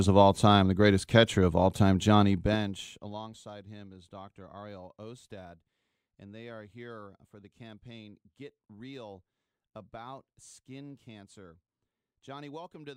of all time, the greatest catcher of all time, Johnny Bench. Alongside him is Dr. Ariel Ostad, and they are here for the campaign Get Real About Skin Cancer. Johnny, welcome to